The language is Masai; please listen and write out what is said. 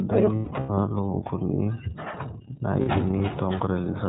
sidai oo ilukunguni nayiengi too nkotelini